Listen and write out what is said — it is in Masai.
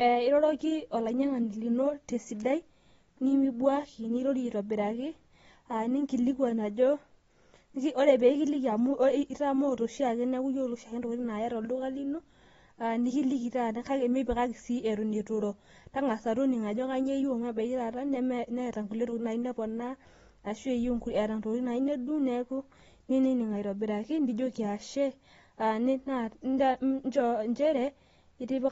iroroki olainyang'ani lino tesidai nimibuaki nirorie aitobiraki ore pee kiliki, amu itamoote oshiake neeku iyiolo oshi ake intokitin naaya tolduka lino kake mipikaki sii eton eturo, tang'asa toningu amu ebaki taata neeta intokitin nayieu neponaa, ashu nayieu nedung' nayakikisha ajo itipikaka